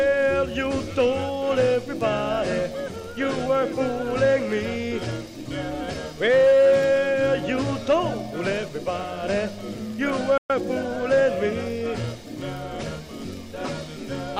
you told everybody you were fooling me. nobody. You were fooling me.